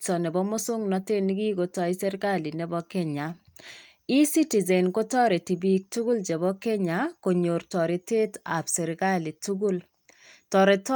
nebo mosoknotet ni kikotoi Serikali nebo Kenya, eCitizen kotoreti piik tugul chebo Kenya konyor toretetab Serikali tugul.